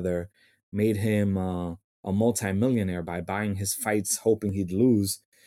made him uh, a multimillionaire by buying his fights, hoping he'd lose.